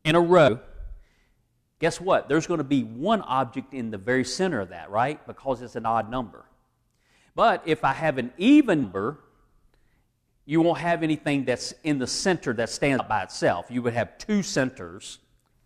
in a row, guess what? There's going to be one object in the very center of that, right? Because it's an odd number. But if I have an even number, you won't have anything that's in the center that stands out by itself. You would have two centers.